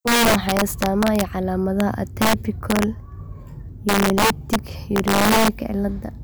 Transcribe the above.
Waa maxay astamaha iyo calaamadaha Atypical hemolytic uremic ciladha